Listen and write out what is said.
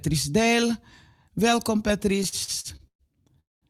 Patrice Deil. Welkom Patrice